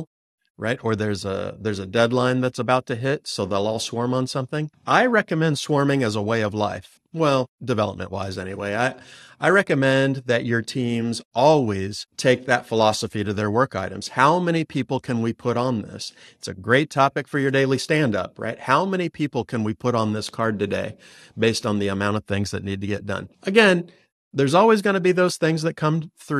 right? Or there's a there's a deadline that's about to hit, so they'll all swarm on something. I recommend swarming as a way of life. Well, development wise anyway. I I recommend that your teams always take that philosophy to their work items. How many people can we put on this? It's a great topic for your daily stand up, right? How many people can we put on this card today based on the amount of things that need to get done? Again, there's always going to be those things that come